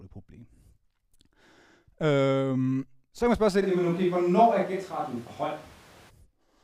problem. Øhm, så kan man spørge sig selv, jamen okay, hvornår er gældsradioen for høj?